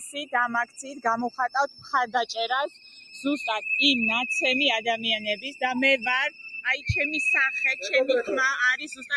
დამაქცით გამოხატავთ მხარდაჭერას ზუსტად იმ ნაცემი ადამიანების და მე ვარ აი ჩემი სახე, ჩემი ხმა არის უბრალოდ